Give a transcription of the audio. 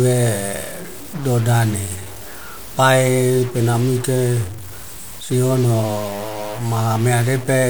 duwe dodan'ne pae penamuike sihono mamedeape